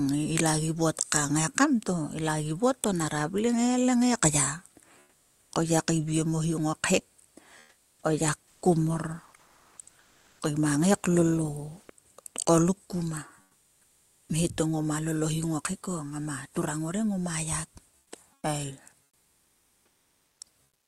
ila vot ka gi ngaikam to ila gi vot to nera vle le kngai kya. Ko ngiak keiviem o hi ngaro khek o ngiak komor ko yima ngai klol o tgoluk ku ma mhe to ngoma lol o hi ngaro khek ko ngama turang ngor he ngoma ya ei.